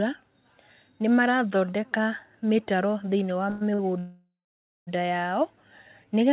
nĩmarathondeka mĩtaro thĩ-inĩ wa mĩgũnda yao,